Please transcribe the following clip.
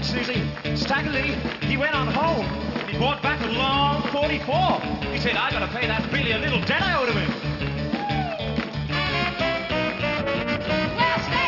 Susie. Staggerlee, he went on home. He brought back a long 44. He said, I gotta pay that Billy a little debt I owed him.